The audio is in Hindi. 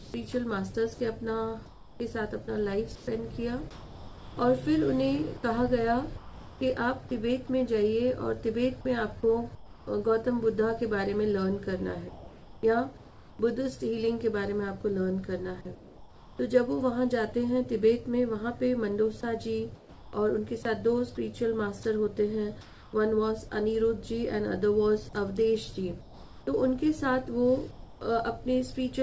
स्पिरिचुअल मास्टर्स के अपना के साथ अपना लाइफ स्पेंड किया और फिर उन्हें कहा गया कि आप तिबेत में जाइए और तिबेत में आपको गौतम बुद्धा के बारे में लर्न करना है या बुद्धिस्ट हीलिंग के बारे में आपको लर्न करना है तो जब वो वहाँ जाते हैं तिबेत में वहां पे मंडोसा जी और उनके साथ दो स्पिरिचुअल मास्टर होते हैं one was Aniruddh ji and other was Awadhesh ji तो उनके साथ वो अपने स्पिरिचुअल